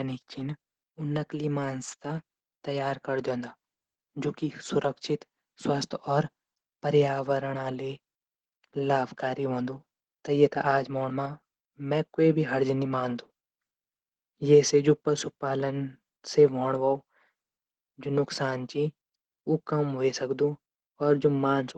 छन उ नकली मांस तै तैयार कौरी दिंदा। जूकी सुरक्षित स्वस्थ और पर्यावरण ले लाभकारी हूंदू। त येथे आजमाण मी क्वी हर्ज नी हूंद। ये से जू पशुपालन से हूणो वलो नुकसान च उ कम ह्वे सकदू। और जू मांस